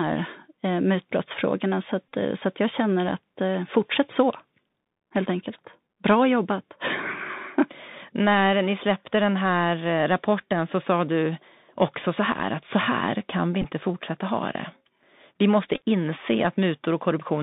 här eh, mutbrottsfrågorna. Så att, eh, så att jag känner att eh, fortsätt så, helt enkelt. Bra jobbat! När ni släppte den här rapporten så sa du också så här, att så här kan vi inte fortsätta ha det. Vi måste inse att mutor och korruption